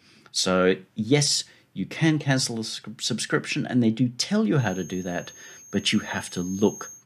So, yes, you can cancel a subscription, and they do tell you how to do that, but you have to look